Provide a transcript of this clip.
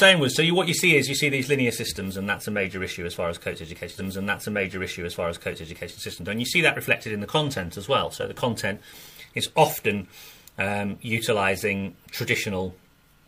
saying was, so you, what you see is you see these linear systems, and that's a major issue as far as coach education systems, and you see that reflected in the content as well. So the content is often um, utilizing traditional